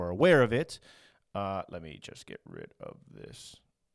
are aware of it. Uh, let me just get rid of this.